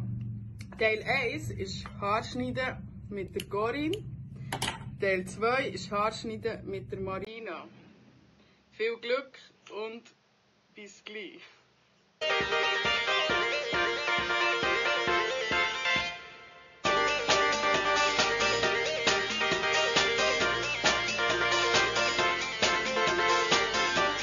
könnt. Teil 1 ist Haarschneiden mit der Corinne. Teil 2 ist Haarschneiden mit der Marina. Viel Glück und bis gleich.